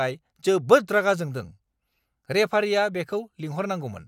थाखाय जोबोद रागा जोंदों! रेफारिया बेखौ लिंहरनांगौमोन!